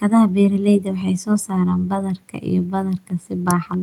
beeralayda waxay soo saaraan badarka iyo badarka si baaxad